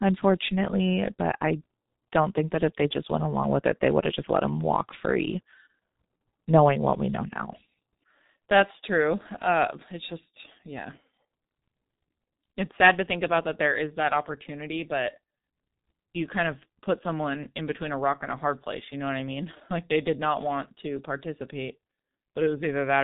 unfortunately. But I don't think that if they just went along with it, they would have just let them walk free, knowing what we know now. That's true. Uh, it's just, yeah, it's sad to think about that there is that opportunity, but you kind of put someone in between a rock and a hard place. You know what I mean? Like they did not want to participate, but it was either that